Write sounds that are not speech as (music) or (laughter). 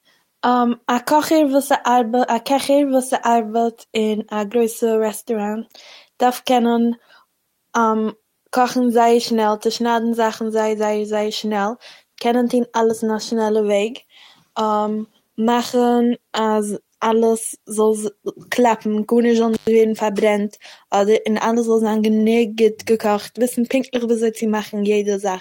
א קאכער וואס ס'ארבעט- א קעכער וואס ס'ארבעט אין א גרויסע רעסטוראנט דארף קענען (hesitation) קאכן זייער שנעל, צושניידן זאכן זייער זייער זייער שנעל, קענען טוהן אלעס אין א שנעלע וועג, (hesitation) מאכן אז אלעס זא- זאל קלאפן, גארנישט זאל ווערן פארברענט, אדער- און אלעס זאל זיין גענוג גוט געקאכט, וויסן פונקטליך ווי אזוי צו מאכן יעדע זאך.